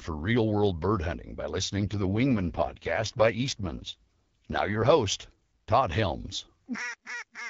for real world bird hunting by listening to the Wingman podcast by Eastman's. Now, your host, Todd Helms.